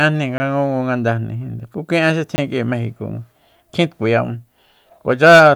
énjni nga ngungu ngandejnijinde ku kui en xi tjin k'ui mejiko kjin tkuyama kuacha